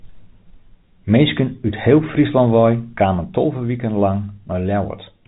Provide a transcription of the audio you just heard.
Minsken út heel Fryslân wei kamen tolve wiken lang nei Ljouwert.